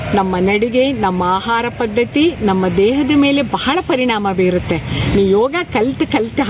ನಮ್ಮ ನಡಿಗೆ ನಮ್ಮ ಆಹಾರ ಪದ್ಧತಿ ನಮ್ಮ ದೇಹದ ಮೇಲೆ ಬಹಳ ಪರಿಣಾಮ ಬೀರುತ್ತೆ ನೀವು ಯೋಗ ಕಲಿತು ಕಲಿತ